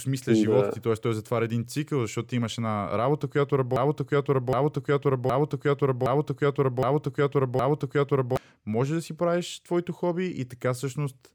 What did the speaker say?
осмисля да. живота ти, т.е. той затваря един цикъл, защото имаш една работа, която работиш, може да си правиш твоето хоби и така всъщност